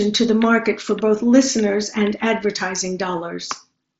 to the market for both listeners and advertising dollars.